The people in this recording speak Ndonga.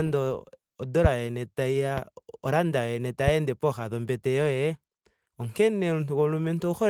nando odola yoyene tayiya o rand yoyene tayi ende pooha nombete yoye. onkene omuntu gomulumentu owu hole